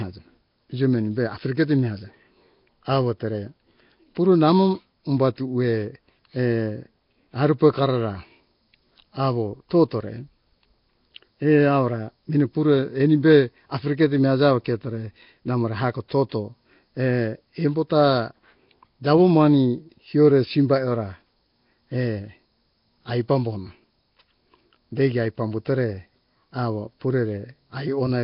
aja iji menibe afiriketo mi aza awo tere poru namo umbatuwe arufo karara avo totore he awora meni pure anibe afiriketo mi azao ketore namora hako toto imbota jawo moani hiore simbae eora aipambohona deigi aipambutore awo purere aiuhona